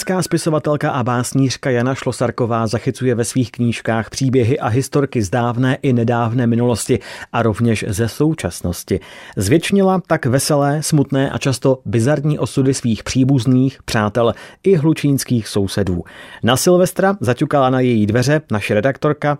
spisovatelka a básnířka Jana Šlosarková zachycuje ve svých knížkách příběhy a historky z dávné i nedávné minulosti a rovněž ze současnosti. Zvětšnila tak veselé, smutné a často bizarní osudy svých příbuzných, přátel i hlučínských sousedů. Na Silvestra zaťukala na její dveře naše redaktorka